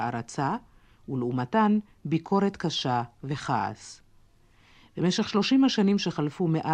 והערצה, ולעומתן ביקורת קשה וכעס. במשך שלושים השנים שחלפו מאז